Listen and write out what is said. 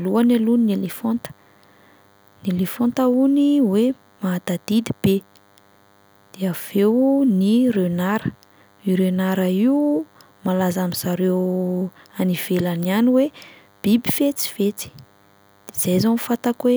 voalohany aloha ny elefanta, ny elefanta hony hoe mahatadidy be, de avy eo ny renard, io renard io malaza amin'zareo any ivelany any hoe biby fetsifetsy, de zay izao no fantako hoe